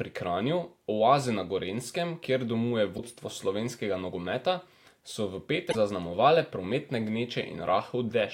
pri Kranju, oaze na Gorenjskem, kjer domuje vodstvo slovenskega nogometa, so v petek zaznamovale prometne gneče in rahel dež.